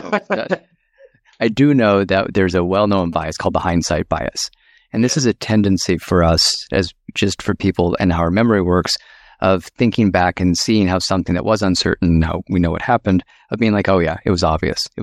I do know that there's a well known bias called the hindsight bias. And this is a tendency for us, as just for people and how our memory works, of thinking back and seeing how something that was uncertain, how we know what happened, of being like, oh, yeah, it was obvious. It